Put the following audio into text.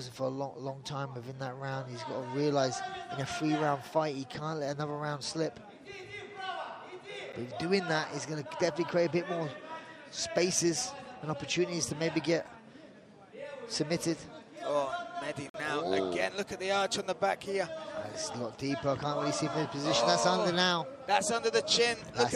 for a long, long time within that round. He's got to realise in a three-round fight he can't let another round slip. But doing that, he's going to definitely create a bit more spaces and opportunities to maybe get submitted. Oh, Mehdi now again. Look at the arch on the back here. It's a lot deeper. I can't really see from the position. Oh. That's under now. That's under the chin. Look at